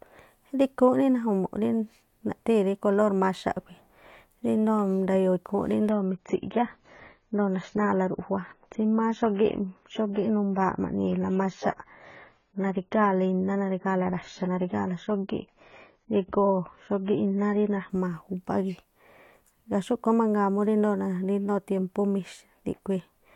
Rí ikhúún rí naju̱mu̱ꞌ rí naꞌthíi̱n rí kolor maxaꞌ, ríndoo̱ nda̱yo̱o̱ ikhúún ríndoo̱ nda̱yo̱o rí mitsiꞌyá ndoo̱ naxnáa̱la ruꞌjua, tsímáá xógíꞌ numbaaꞌ naꞌni̱i̱la maxaꞌ, narígáa̱la iná, narígáa̱la ra̱xa̱, narigáa̱la xógíꞌ rígoo xógíꞌ iná rí najma̱a̱ júbá gii̱. Ngaa̱ xúꞌkhu̱ má mangaa murí ndoo̱ tiémpú mix ríꞌkhui̱,